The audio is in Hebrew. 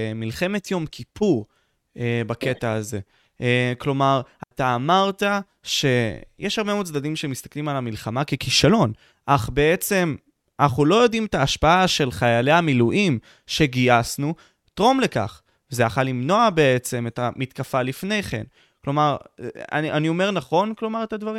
אה, מלחמת יום כיפור אה, בקטע הזה. אה, כלומר, אתה אמרת שיש הרבה מאוד צדדים שמסתכלים על המלחמה ככישלון, אך בעצם אנחנו לא יודעים את ההשפעה של חיילי המילואים שגייסנו, טרום לכך. זה יכול למנוע בעצם את המתקפה לפני כן. כלומר, אה, אני, אני אומר נכון, כלומר, את הדברים?